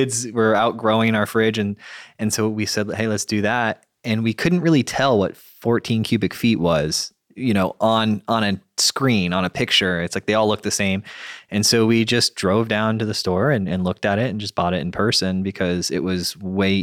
were outgrowing our fridge, and and so we said, hey, let's do that. And we couldn't really tell what 14 cubic feet was you know on on a screen on a picture it's like they all look the same and so we just drove down to the store and, and looked at it and just bought it in person because it was way